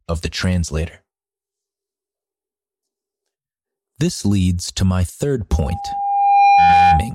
of the translator. This leads to my third point naming.